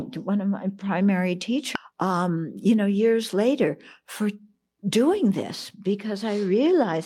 one of my primary teachers, um, you know, years later for doing this because I realized